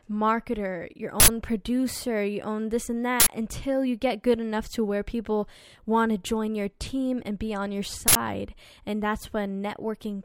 marketer, your own producer, your own this and that until you get good enough to where people want to join your team and be on your side. And that's when networking